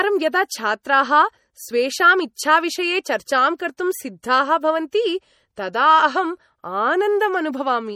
यदा छात्राः स्वेषां इच्छाविषये चर्चां कर्तुं सिद्धाः भवन्ति तदा अहं आनन्दम् अनुभवामि।